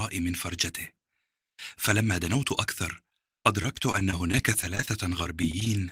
من فرجته. فلما دنوت أكثر، أدركت أن هناك ثلاثة غربيين